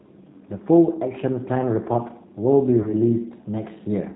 the full Action Plan report will be released next year